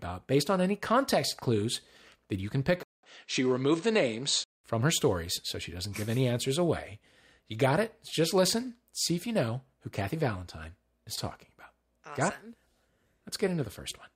about based on any context clues that you can pick up. She removed the names from her stories so she doesn't give any answers away. You got it? Just listen, see if you know who Kathy Valentine is talking about. Awesome. Got it? Let's get into the first one.